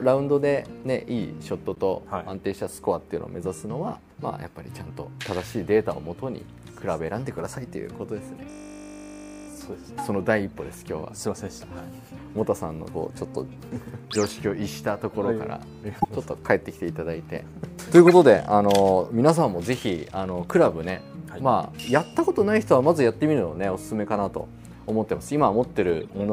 うラウンドでねいいショットと安定したスコアっていうのを目指すのは。はいまあ、やっぱりちゃんと正しいデータをもとに比べ選んでくださいということですね。そうです、ね。その第一歩です。今日は。すみませんでした。はい。もたさんのこうちょっと常識を逸したところから、ちょっと帰ってきていただいて。ということで、あの皆さんもぜひあのクラブね、はい、まあやったことない人はまずやってみるのねおすすめかなと思ってます今持ってるもの